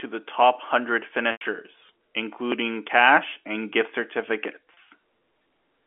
to the top hundred finishers, including cash and gift certificates.